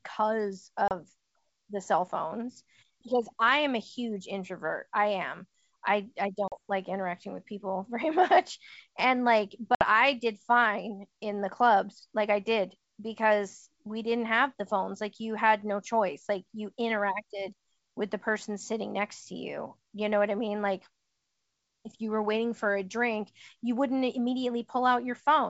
because of the cell phones because I am a huge introvert. I am. I I don't like interacting with people very much. And like, but I did fine in the clubs. Like I did because we didn't have the phones. Like you had no choice. Like you interacted with the person sitting next to you. You know what I mean? Like if you were waiting for a drink, you wouldn't immediately pull out your phone.